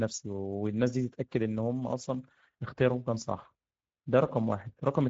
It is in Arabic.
نفسي والناس دي تتاكد ان هم اصلا اختيارهم كان صح ده رقم واحد رقم